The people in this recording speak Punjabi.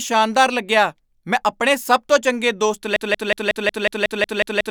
ਸ਼ਾਨਦਾਰ ਲੱਗਿਆ! ਮੈਂ ਆਪਣੇ ਸਭ ਤੋਂ ਚੰਗੇ ਦੋਸਤ ਲਈ